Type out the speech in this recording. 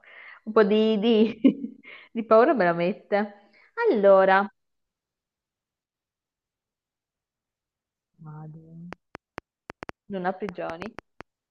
un po' di, di- di paura me la mette. Allora, Madre. non ha prigioni,